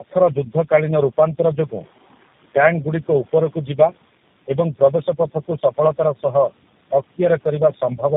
ପଥର ଯୁଦ୍ଧକାଳୀନ ରୂପାନ୍ତର ଯୋଗୁଁ ଟ୍ୟାଙ୍କଗୁଡ଼ିକ ଉପରକୁ ଯିବା ଏବଂ ପ୍ରବେଶ ପଥକୁ ସଫଳତାର ସହ ଅକ୍ତିଆର କରିବା ସମ୍ଭବ